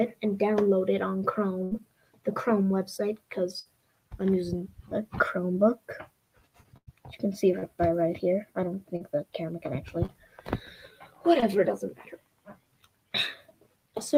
it and download it on Chrome, the Chrome website, because I'm using a Chromebook. You can see right by right here. I don't think the camera can actually. Whatever, doesn't matter. So